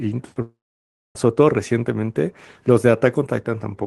intro Sobre todo recientemente, los de Attack on Titan